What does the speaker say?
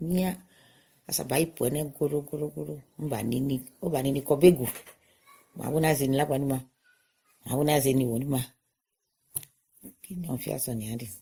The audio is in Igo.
míá ása bàá yi pòo ɛnɛ́ góɖó góɖó góɖó úni bà nini, úni bà nini kɔ bégù. màa bú náa ze ni yila ábua nímá, màa bu nàa ze ni wò nímà. Kíni ɔmifiá sònià áɖì